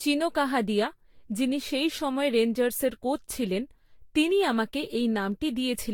চীনো কাদাহিয়া, যিনি সেই সময় রেঞ্জার্সের কোচ ছিলেন, তিনি আমাকে এই নামটি দিয়েছিলেন।